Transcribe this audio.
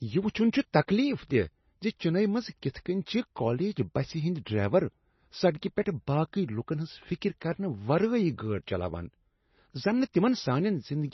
یہ وٕچھن چھ تکلیف دیہہ زِ چنئی منٛز کِتھ کٔنۍ چھ کالج بسہِ ہنٛدۍ ڈرایور سڑکہ پیٹھ باقی لوٗکن ہٕنز فکر کرنہٕ ورٲے گٲڑۍ چلاوان۔ زن نہٕ تِمن سانین زندگین